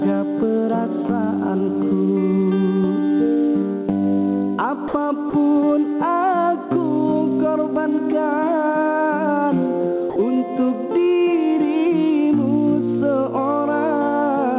perasaanku Apapun aku korbankan Untuk dirimu seorang